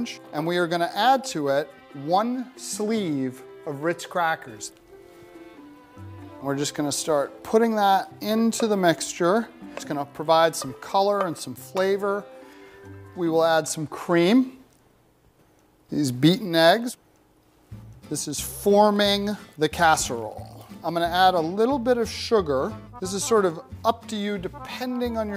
and we are gonna add to it one sleeve of Ritz crackers. We're just gonna start putting that into the mixture. It's gonna provide some color and some flavor. We will add some cream, these beaten eggs. This is forming the casserole. I'm gonna add a little bit of sugar. This is sort of up to you depending on your